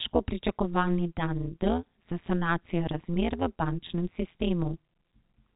težko pričakovani dan D za sanacijo razmer v bančnem sistemu.